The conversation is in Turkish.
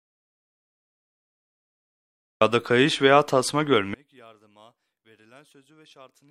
Rüyada kayış veya tasma görmek yardıma, verilen sözü ve şartını